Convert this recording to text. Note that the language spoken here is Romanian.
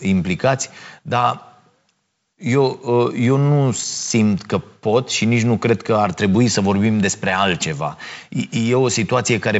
implicați, dar eu, ă, eu nu simt că pot și nici nu cred că ar trebui să vorbim despre altceva. E o situație care